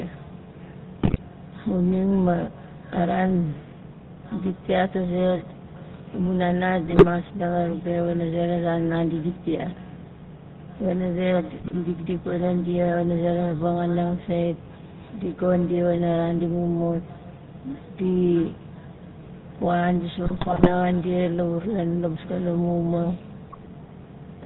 xuning ma a ran dit piat a ze amun nana di mas langar be wana zera zan nandi dit piat wana ze di dikdik wanan dia wana zera vangaanang sait di gon di wana ran di mumut di wan di suruk fangaanang xan dia lauran na maskana mu uma